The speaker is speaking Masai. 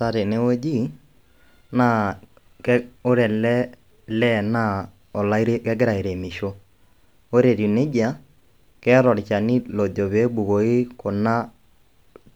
tene wueji naa ore lee naa olaire kegira airemisho, ore etiu neija keeta olchani lojo peebukoki kuna